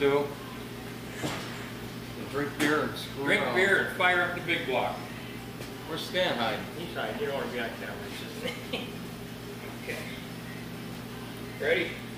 do than drink beer and screw Drink beer and fire up the big block. Where's Stan hiding? He's hiding. You don't want to be on camera. okay. Ready?